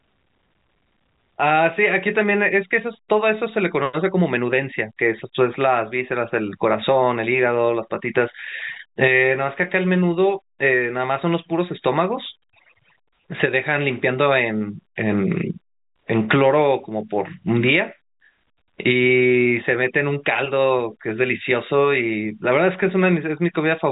ah, sí, aquí también es que eso es- todo eso se le conoce como menudencia, que eso es pues, las vísceras, el corazón, el hígado, las patitas. Eh, nada más que acá el menudo, eh, nada más son los puros estómagos, se dejan limpiando en, en, en cloro como por un día y se mete en un caldo que es delicioso y la verdad es que es una de mis, es mi comida